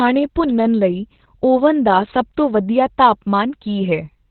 ਭੁੰਨਣ ਲਈ ਓਵਨ ਦਾ ਸਭ ਤੋਂ ਵਧੀਆ ਤਾਪਮਾਨ ਕੀ ਹੈ?